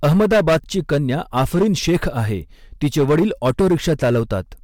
अहमदाबादची कन्या आफरीन शेख़ आहे, तिचे वडील ऑटो रिक्षा चालवतात.